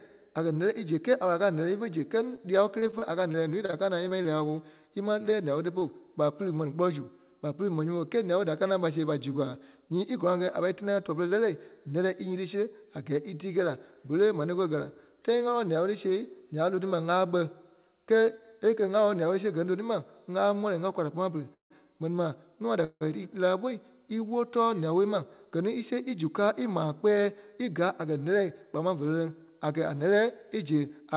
A kɛ́ lɛ̂lɛɛ í ziɣe kɛ́lɛ a pa kɛ a nɛ̂lɛɛ ífe ziɣe. Kɛɛ lîa-woo kélee fé a kɛ a nɛ̂lɛɛ. Nuui da káa naa a í lîa-woo, í maŋ lɛɛ lîa-woo dípolu ɓa pili mɛni gbɔlɔɔ su. ɓa pili mɛni nyɔmɔ su. Kɛ́ɛ lîa-woo da káa naa ɓa sɛɣɛ ɓa zukaa, nyii í kɔ́lɔŋ a pai í tina tua pere lɛ̂lɛɛ, nɛ̂lɛɛ í nyiti siɣe a kɛɛ í tíi kɛ́ la. Berei mɛni a kɛ̀ la. Tâi ŋa wɔlɔ lîa-woo tí siɣe nya ɓe lonii ma kàa bɛi. Kɛɛ a kɛ ŋa wɔlɔ lîa-woo tí siɣe gɛ ní lonii ma kàa mɔ̃le kàa kwaa da kpɛni ma pere. Mɛni ma nua da kɛ́ lii dílaa pui ì wɔrɛ tɔ̂ɔ lîa-woo ma. Gɛ ní í sɛɣɛ ízu káa ímaa kpɛɛ íkáa a kɛ lɛ̂lɛ kpaa máŋ fé lɛ̂lɛɛ-ní. A kɛ́ a nɛ̂lɛɛ í ziɣe. í